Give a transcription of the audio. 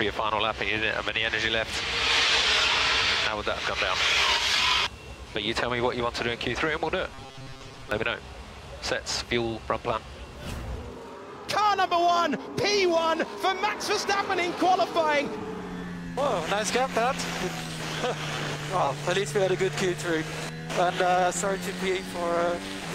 your final lap and you didn't have any energy left, how would that have gone down? But you tell me what you want to do in Q3 and we'll do it. Let me know. Sets, fuel, run plan number one, P1 for Max Verstappen in qualifying. Oh, nice gap that. well, at least we had a good Q3. And uh, sorry to GP for uh,